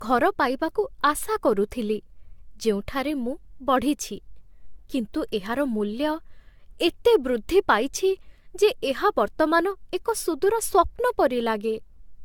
ଘର ପାଇବାକୁ ଆଶା କରୁଥିଲି ଯେଉଁଠାରେ ମୁଁ ବଢ଼ିଛି, କିନ୍ତୁ ଏହାର ମୂଲ୍ୟ ଏତେ ବୃଦ୍ଧି ପାଇଛି ଯେ ଏହା ବର୍ତ୍ତମାନ ଏକ ସୁଦୂର ସ୍ୱପ୍ନ ପରି ଲାଗେ